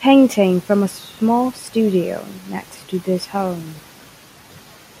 Painting from a small studio next to this home.